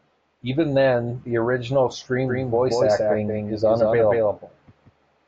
Even then, the original streamed voice acting is unavailable.